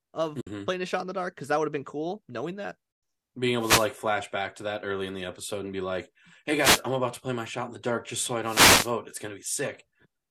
of mm-hmm. playing a shot in the dark because that would have been cool knowing that. Being able to like flash back to that early in the episode and be like, "Hey guys, I'm about to play my shot in the dark just so I don't have to vote. It's gonna be sick."